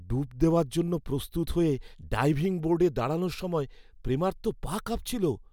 ডুব দেওয়ার জন্য প্রস্তুত হয়ে ডাইভিং বোর্ডে দাঁড়ানোর সময় প্রেমার তো পা কাঁপছিল।